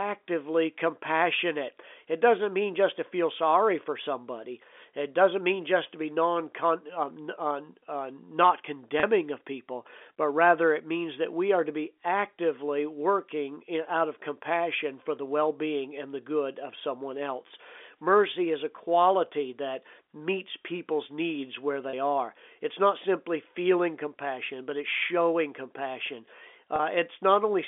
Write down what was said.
actively compassionate. It doesn't mean just to feel sorry for somebody, it doesn't mean just to be non uh, uh, uh, not condemning of people, but rather it means that we are to be actively working in, out of compassion for the well being and the good of someone else. Mercy is a quality that meets people's needs where they are. It's not simply feeling compassion, but it's showing compassion. Uh, it's not only